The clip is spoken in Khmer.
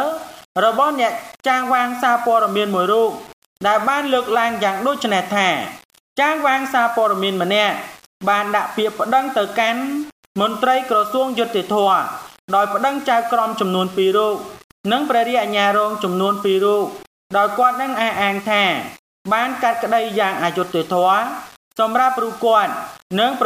របស់អ្នកចាងវាងសារព័ត៌មានមួយរូបដែលបានលើកឡើងយ៉ាងដូចនេះថា ចាងវាងសារព័ត៌មានម្នាក់បានដាក់ពាក្យប្តឹងទៅកាន់មន្ត្រីក្រសួងយុត្តិធម៌ដោយប្តឹងចៅក្រមចំនួន2រូបនិងព្រះរាជអាជ្ញារង ចំនួន2រូបដោយគាត់នឹងអះអាងថាបានកាត់ក្តីយ៉ាងអយុត្តិធម៌សម្រាប់រូបគាត់និងប្